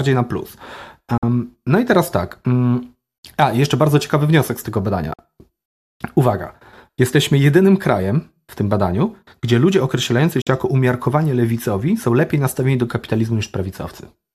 na plus. no i teraz tak. Mm, a, jeszcze bardzo ciekawy wniosek z tego badania. Uwaga. Jesteśmy jedynym krajem w tym badaniu, gdzie ludzie określający się jako umiarkowanie lewicowi są lepiej nastawieni do kapitalizmu niż prawicowcy.